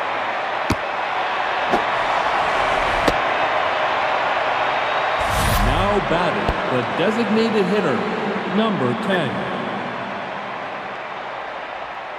batter, the designated hitter, number 10.